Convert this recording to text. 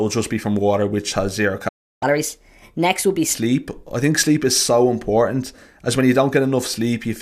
will just be from water, which has zero calories. Next would be sleep. I think sleep is so important, as when you don't get enough sleep, you